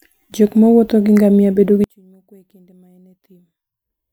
jok mwuotho gi ngamia bedo gi chuny mokuwe e kinde ma en e thim.